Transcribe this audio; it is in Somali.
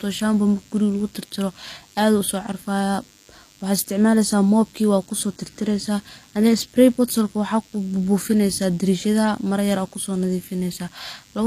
ah shambu gurigi lugu tirtiro aad u uso caarfaya, waxa isticmaaleysa mobkii, wad kuso tirtireysaa, adi spray botolki adku buufineysa dariishadaha mara yar ad kuso nadiifineysa,